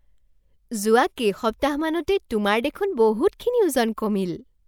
যোৱা কেইসপ্তাহমানতে তোমাৰ দেখোন বহুতখিনি ওজন কমিল!